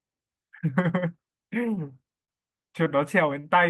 chuột nó trèo đến tay